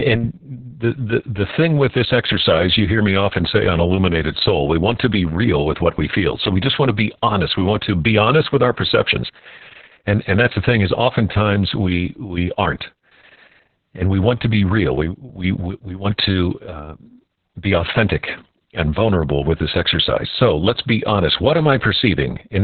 and the, the, the thing with this exercise, you hear me often say on Illuminated Soul, we want to be real with what we feel. So we just want to be honest. We want to be honest with our perceptions. And and that's the thing is oftentimes we we aren't, and we want to be real. We we we want to uh, be authentic and vulnerable with this exercise. So let's be honest. What am I perceiving in